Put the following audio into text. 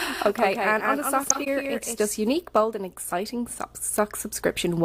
Okay, and on the sock here, it's just unique, bold, and exciting sock, sock subscription.